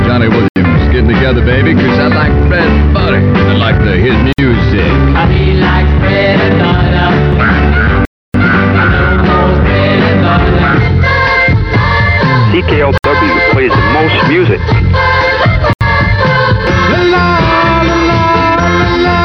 Johnny Williams getting together, baby, because I like Fred Butter. I like the, his music. I like Fred Butter. CKLW plays the most music.